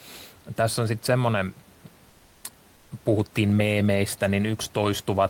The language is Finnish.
tässä on sitten semmoinen puhuttiin meemeistä, niin yksi toistuva